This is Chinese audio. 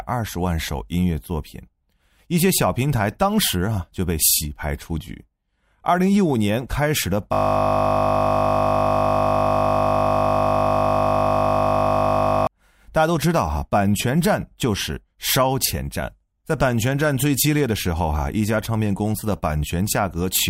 二十万首音乐作品，一些小平台当时啊就被洗牌出局。二零一五年开始的版大家都知道哈，版权战就是烧钱战。在版权战最激烈的时候哈，一家唱片公司的版权价格起